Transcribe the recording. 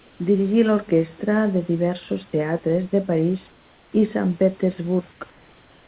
Dirigí l'orquestra de diversos teatres de París i Sant Petersburg.